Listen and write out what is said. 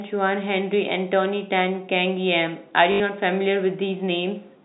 Chuan Henry and Tony Tan Keng Yam Are not familiar with These Names